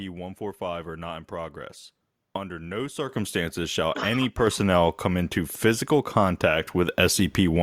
145 are not in progress. Under no circumstances shall any personnel come into physical contact with SCP